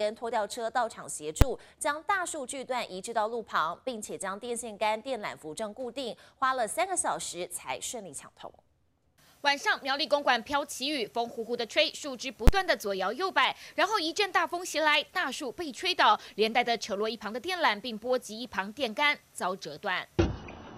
跟拖吊车到场协助，将大树锯断移至到路旁，并且将电线杆、电缆扶正固定，花了三个小时才顺利抢通。晚上，苗栗公馆飘起雨，风呼呼的吹，树枝不断的左摇右摆。然后一阵大风袭来，大树被吹倒，连带的扯落一旁的电缆，并波及一旁电杆遭折断。